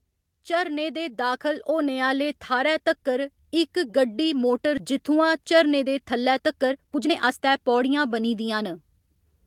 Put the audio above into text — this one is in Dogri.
झरने दे दाखल होने आह्‌ले थाह्‌रै तक्कर इक गड्डी मोटर जित्थुआं झरने दे थल्लै तक्कर पुज्जने आस्तै पौड़ियां बनी दियां न।